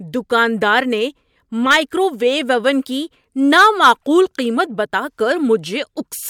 دکاندار نے microwave oven کی نامعقول قیمت بتا کر مجھے اکسا